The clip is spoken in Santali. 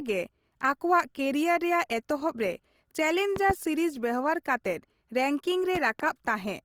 ᱜᱮ ᱟᱠᱚᱣᱟᱜ ᱠᱮᱨᱤᱭᱟᱨ ᱨᱮᱭᱟᱜ ᱮᱛᱚᱦᱚᱵ ᱨᱮ ᱪᱮᱞᱮᱧᱡᱟᱨ ᱥᱤᱨᱤᱡᱽ ᱵᱮᱣᱦᱟᱨ ᱠᱟᱛᱮᱜ ᱨᱮᱝᱠᱤᱝ ᱨᱮ ᱨᱟᱠᱟᱵ ᱛᱟᱦᱮᱸᱜ ᱾